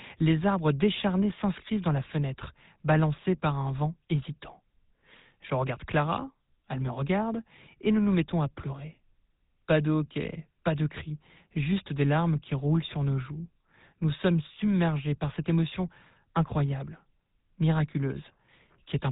les arbres décharnés s'inscrivent dans la fenêtre, balancés par un vent hésitant. Je regarde Clara, elle me regarde, et nous nous mettons à pleurer. Pas de hoquet, pas de cris, juste des larmes qui roulent sur nos joues. Nous sommes submergés par cette émotion incroyable, miraculeuse, qui est un